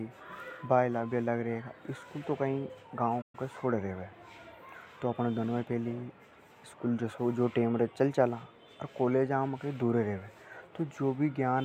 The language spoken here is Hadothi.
तो स्कूल अर कॉलेज में जो भी ज्ञान